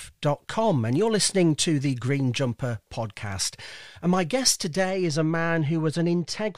brianclough.com, and you're listening to the Green Jumper podcast. And my guest today is a man who was an integral